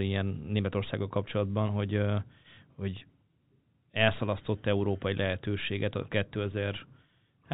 ilyen Németországgal kapcsolatban, hogy, hogy elszalasztott európai lehetőséget a 2000